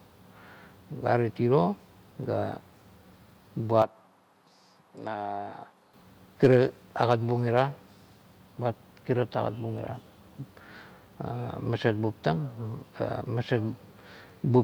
Gare tivo ga buot kirat agatbuong ira a maset buptang ga maset buptang